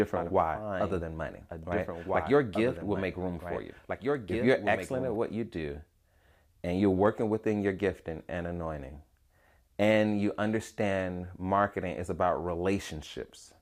try to find a different why other than money, right? Like your gift will make room for you. If you're excellent at what you do and you're working within your gifting and anointing, and you understand marketing is about relationships,